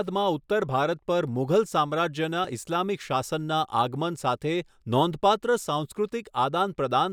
બાદમાં ઉત્તર ભારત પર મુઘલ સામ્રાજ્યના ઈસ્લામિક શાસનનાં આગમન સાથે નોંધપાત્ર સાંસ્કૃતિક આદાનપ્રદાન